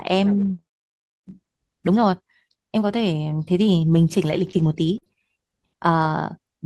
em đúng rồi em có thể thế thì mình chỉnh lại lịch trình một tí Ờ,